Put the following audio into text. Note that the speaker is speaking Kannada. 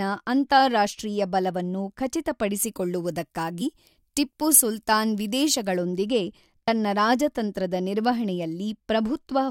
ಅಂತಾರಾಷ್ಟ್ರೀಯ ಬಲವನ್ನು ಖಚಿತಪಡಿಸಿಕೊಳ್ಳುವುದಕ್ಕಾಗಿ ಟಿಪ್ಪು ಸುಲ್ತಾನ್ ವಿದೇಶಗಳೊಂದಿಗೆ ತನ್ನ ರಾಜತಂತ್ರದ ನಿರ್ವಹಣೆಯಲ್ಲಿ ಪ್ರಭುತ್ವ